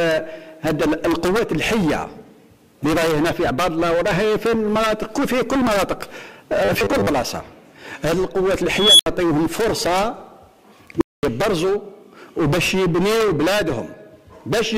هذا القوات الحية اللي راهي هنا في عباد الله وراهي في المناطق في كل مناطق آه، في كل بلاصة هذه القوات الحية نعطيهم فرصة يبرزوا وباش يبنيوا بلادهم باش